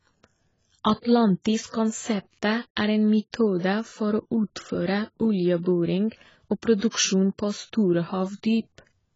Atlantis-konseptet er en metode for å utføre oljeboring og produksjon på store havdyp.